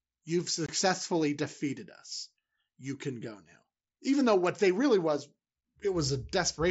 you've successfully defeated us. You can go now. Even though what they really was, it was a desperation